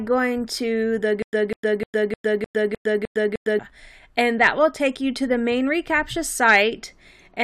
going to the And that will take you to the main recaptcha site.